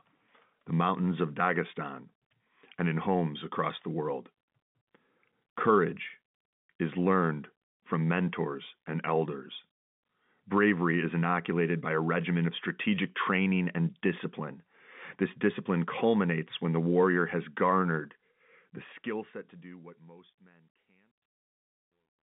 the mountains of Dagestan, and in homes across the world. Courage is learned from mentors and elders. Bravery is inoculated by a regimen of strategic training and discipline. This discipline culminates when the warrior has garnered the skill set to do what most men can't or